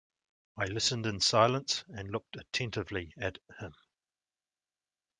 I listened in silence and looked attentively at him.